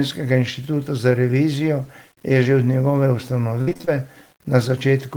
Slovenskega inštituta za revizijo je že od njegove ustanovitve na začetku